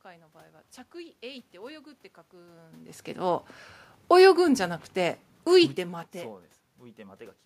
会の場合は着衣えいって泳ぐって書くんですけど泳ぐんじゃなくて浮いて待て浮いて待てがキ